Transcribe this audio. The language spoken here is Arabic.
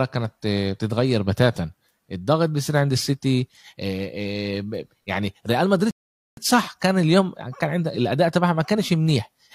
كانت آه، تتغير بتاتا الضغط بيصير عند السيتي آه، آه، يعني ريال مدريد صح كان اليوم كان عندها الاداء تبعها ما كانش منيح